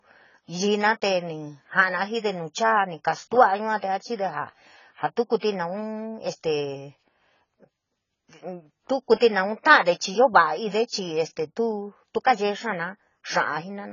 yiina te ni ja´ana jide nuu chaa ni ka skua´a yua te achide jaa tu kuíti naun este tu kuetí naun ta´ade chii iova´ade chii tuu kayee xana xaá jena´ana.